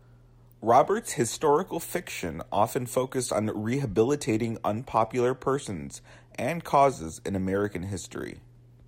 Roberts' historical fiction often focused on rehabilitating unpopular persons and causes in American history.